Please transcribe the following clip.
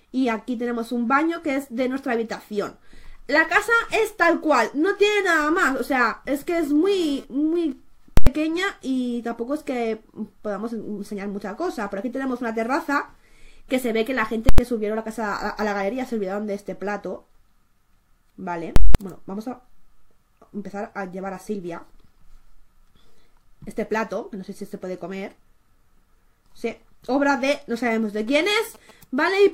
Y aquí tenemos un baño que es de nuestra habitación. La casa es tal cual, no tiene nada más. O sea, es que es muy, muy pequeña y tampoco es que podamos enseñar mucha cosa. Pero aquí tenemos una terraza que se ve que la gente que subieron la casa a la galería se olvidaron de este plato. Vale, bueno, vamos a empezar a llevar a Silvia este plato, que no sé si se puede comer. Sí, obra de, no sabemos de quién es. Vale, y